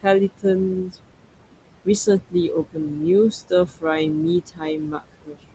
Carleton's recently opened a new Stir Fry Mee Tai Mak restaurant